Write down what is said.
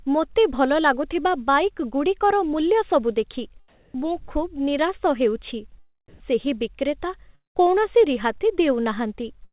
ମୋତେ ଭଲ ଲାଗୁଥିବା ବାଇକ୍ସ୍‌ଗୁଡ଼ିକର ମୂଲ୍ୟସବୁ ଦେଖି ମୁଁ ଖୁବ୍ ନିରାଶ ହେଉଛି। ସେହି ବିକ୍ରେତା କୌଣସି ରିହାତି ଦେଉନାହାନ୍ତି।